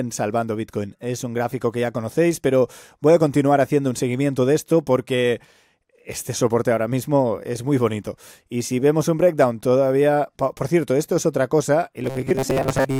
salvando Bitcoin. Es un gráfico que ya conocéis, pero voy a continuar haciendo un seguimiento de esto porque este soporte ahora mismo es muy bonito. Y si vemos un breakdown todavía... Por cierto, esto es otra cosa. Y lo que quiero enseñaros aquí en